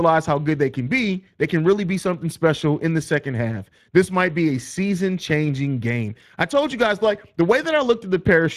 realize how good they can be, they can really be something special in the second half. This might be a season changing game. I told you guys, like, the way that I looked at the Paris